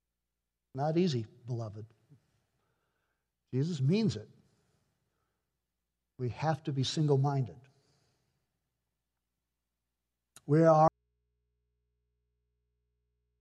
Not easy, beloved. Jesus means it. We have to be single minded. We are